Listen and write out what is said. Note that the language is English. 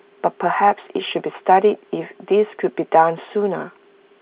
but perhaps IT should be studied if this could be done sooner